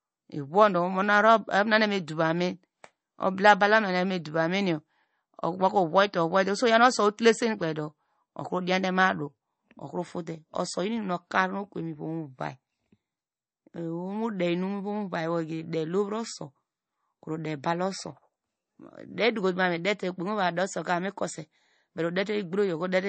ivondu momon omina evomidov amin, ubalaba omina nu evome doviamin yor yaw uso tuksen kpedo okro diandi madu okro fota, uso oyinu nuka okoye mivom uwal, ohomu deinu mivom ovai wo gege o de luura uso, krode bula uso, edoko tumumu odite okpokimiva de usoka miyan do udete igboroyor,